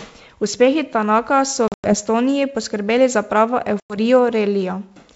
Uspehi Tanaka so v Estoniji poskrbeli za pravo evforijo relija.